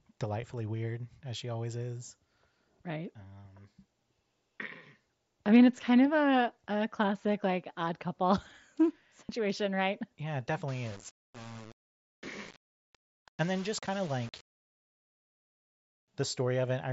delightfully weird as she always is. Right. Um, I mean, it's kind of a, a classic like odd couple situation, right? Yeah, it definitely is. Um, and then just kind of like the story of it, I